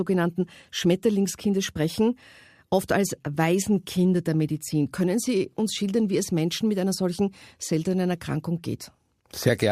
sogenannten Schmetterlingskindes sprechen, oft als Waisenkinder der Medizin. Können Sie uns schildern, wie es Menschen mit einer solchen seltenen Erkrankung geht? Sehr